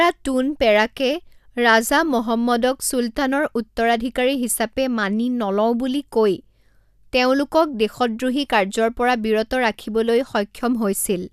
টুন পেৰাকে ৰাজা মহম্মদক চুলতানৰ উত্তৰাধিকাৰী হিচাপে মানি নলওঁ বুলি কৈ তেওঁলোকক দেশদ্ৰোহী কাৰ্যৰ পৰা বিৰত ৰাখিবলৈ সক্ষম হৈছিল৷